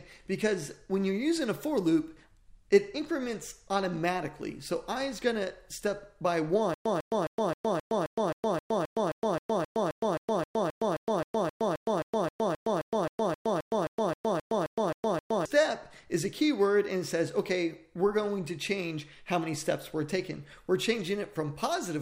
Because when you're using a for loop, it increments automatically. So i is going to step by one step is a keyword and it says, okay, we're going to change how many steps we're taking. We're changing it from positive